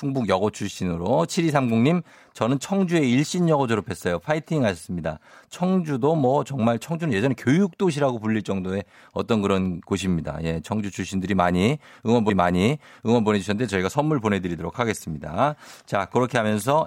충북 여고 출신으로 7230님 저는 청주의 일신여고 졸업했어요. 파이팅 하셨습니다. 청주도 뭐 정말 청주는 예전에 교육도시라고 불릴 정도의 어떤 그런 곳입니다. 예, 청주 출신들이 많이 응원 보내주셨는데 저희가 선물 보내드리도록 하겠습니다. 자 그렇게 하면서